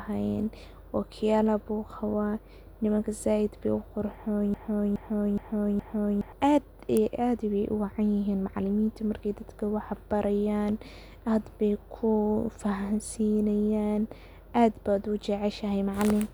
kaehen okiyalo buu qawa, nimanka zaid bey u qurxon .Aad iyo aad bey u wacan yihin macaliminta dadka markey wax barayan ,aad bey ku fahansinayan ,aad baa u jeceshahay